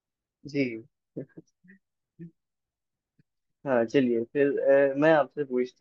जी हाँ चलिए फिर अ, मैं आपसे पूछता